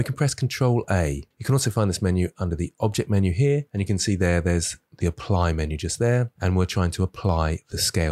we can press control A. You can also find this menu under the object menu here. And you can see there, there's the apply menu just there. And we're trying to apply the scale